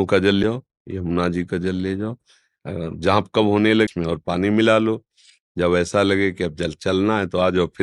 का जल ले जाओ यमुना जी का जल ले जाओ जहाँ कब होने लगे उसमें और पानी मिला लो जब ऐसा लगे कि अब जल चलना है तो आ जाओ फिर